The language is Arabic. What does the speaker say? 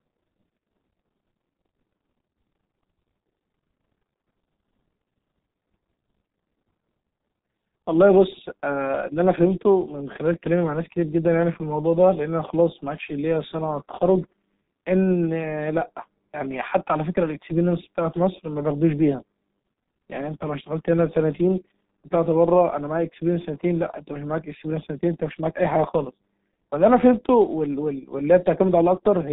والله بص آه اللي انا فهمته من خلال كلامي مع ناس كتير جدا يعني في الموضوع ده لان انا خلاص ما عادش ليا سنه على التخرج ان آه، يعني حتى على فكره الاكسبيرينس بتاعت مصر ما بياخدوش بيها يعني انت لو اشتغلت هنا سنتين طلعت بره انا معايا اكسبيرينس سنتين لا انت مش معاك اكسبيرينس سنتين انت مش معاك اي حاجه خالص فاللي انا فهمته وال- وال- واللي هي بتعتمد على اكتر